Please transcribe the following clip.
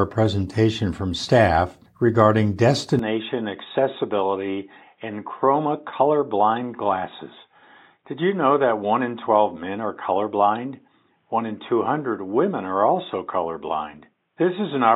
a presentation from staff regarding destination accessibility EnChroma colorblind glasses. Did you know that 1 in 12 men are colorblind? 1 in 200 women are also colorblind. This is an